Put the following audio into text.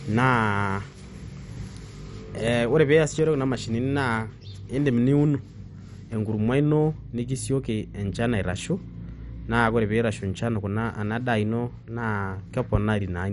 naa wore pee iasishore kuna mashinini naa iindim niun enkurma ino, nikisioki enchan aitashu, naa wore pee itashu enchan kuna ena daa ino, naa keponari naa